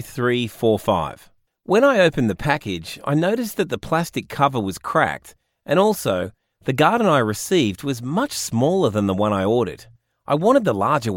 62345. When I opened the package, I noticed that the plastic cover was cracked, and also, the garden I received was much smaller than the one I ordered. I wanted the larger